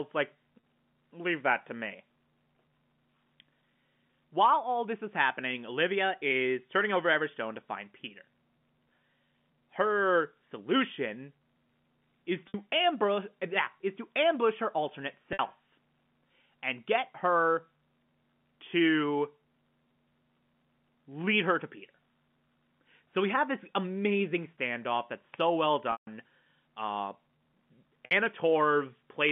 like, leave that to me. While all this is happening, Olivia is turning over every stone to find Peter. Her solution is to ambush yeah, is to ambush her alternate self and get her to lead her to Peter. So we have this amazing standoff that's so well done. Uh, Anna Torv plays